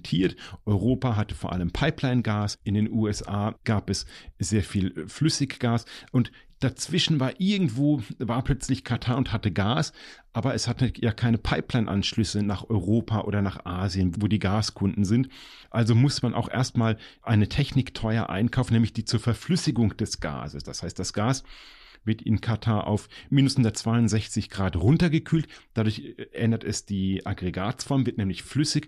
Europa hatte vor allem Pipeline-Gas, in den USA gab es sehr viel äh, Flüssiggas und dazwischen war irgendwo, war plötzlich Katar und hatte Gas, aber es hatte ja keine Pipeline-Anschlüsse nach Europa oder nach Asien, wo die Gaskunden sind. Also muss man auch erstmal eine Technik teuer einkaufen, nämlich die zur Verflüssigung des Gases. Das heißt, das Gas wird in Katar auf minus 162 Grad runtergekühlt. Dadurch äh, ändert es die Aggregatform, wird nämlich flüssig